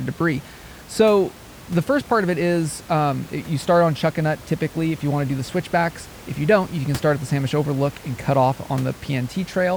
of debris. So the first part of it is um, you start on Chuckanut typically if you want to do the switchbacks. If you don't, you can start at the Samish Overlook and cut off on the PNT trail.